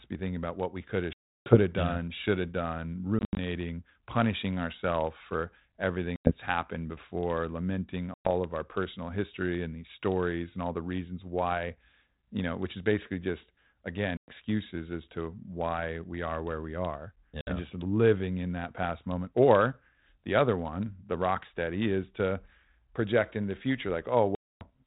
be thinking about what we could have have done, should have done, ruminating, punishing ourselves for everything that's happened before, lamenting all of our personal history and these stories and all the reasons why, you know, which is basically just again excuses as to why we are where we are, yeah. and just living in that past moment. Or the other one, the rock steady, is to project into the future, like, oh